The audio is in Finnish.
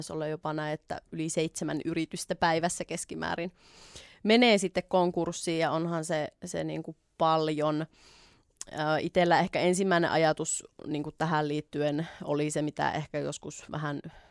olla jopa näin, että yli seitsemän yritystä päivässä keskimäärin menee sitten konkurssiin ja onhan se, se niin kuin paljon. Itellä ehkä ensimmäinen ajatus niin tähän liittyen oli se, mitä ehkä joskus vähän